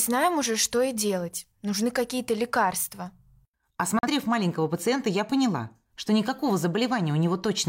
знаем уже, что и делать. Нужны какие-то лекарства. Осмотрев маленького пациента, я поняла, что никакого заболевания у него точно